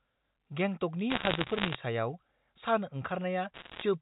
गेंटकनि हाजोफोरनि सायाव सान ओंखारनाया